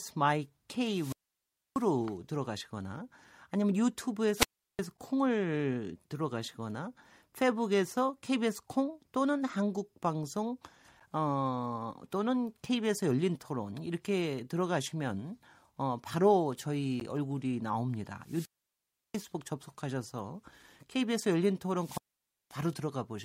마이 K 앱으로 들어가시거나 아니면 유튜브에서 콩을 들어가시거나 페북에서 KBS 콩 또는 한국방송 어, 또는 KBS 열린 토론 이렇게 들어가시면 어, 바로 저희 얼굴이 나옵니다. 페이스북 접속하셔서 KBS 열린 토론 바로 들어가